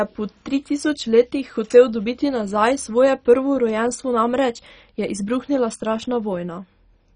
po tri tisoč letih hotel dobiti nazaj, svoje prvorojenstvo namreč, je izbruhnila strašna vojna.